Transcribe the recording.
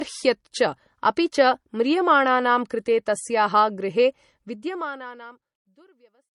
अगर्ह्यत च, अपि च म्रियमाणानां कृते तस्याः गृहे विद्यमानानां दुर्व्यवस्थानां